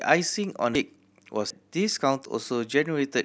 icing on the cake was these counters also generated